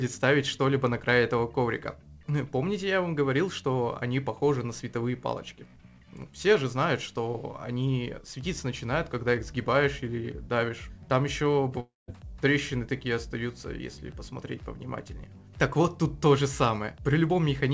ставить что-либо на край этого коврика. Ну, помните, я вам говорил, что они похожи на световые палочки. Ну, все же знают, что они светиться начинают, когда их сгибаешь или давишь. Там еще Трещины такие остаются, если посмотреть повнимательнее. Так вот, тут то же самое. При любом